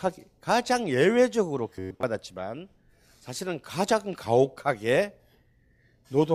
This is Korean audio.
가장 예외적으로 교육받았지만 사실은 가장 가혹하게 노동을